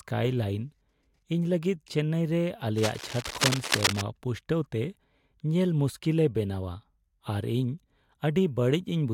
ᱥᱠᱟᱭᱼᱞᱟᱭᱤᱱ ᱤᱧ ᱞᱟᱹᱜᱤᱫ ᱪᱮᱱᱱᱟᱭ ᱨᱮ ᱟᱞᱮᱭᱟᱜ ᱪᱷᱟᱛ ᱠᱷᱚᱱ ᱥᱮᱨᱢᱟ ᱯᱩᱥᱴᱟᱹᱣ ᱛᱮ ᱧᱮᱞ ᱢᱩᱥᱠᱤᱞᱮ ᱵᱮᱱᱟᱣᱟ ᱟᱨ ᱤᱧ ᱟᱹᱰᱤ ᱵᱟᱹᱲᱤᱡ ᱤᱧ